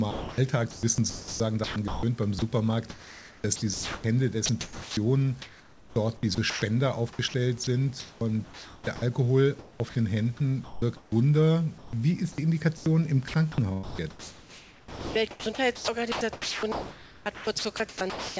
Alltagswissen sozusagen daran gewöhnt beim Supermarkt, dass diese Händedesinfektion dort diese Spender aufgestellt sind und der Alkohol auf den Händen wirkt Wunder. Wie ist die Indikation im Krankenhaus jetzt? Also die Weltgesundheitsorganisation hat vor circa 20